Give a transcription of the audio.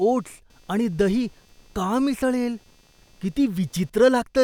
Oats आणि दही का मिसळेल? किती विचित्र लागतं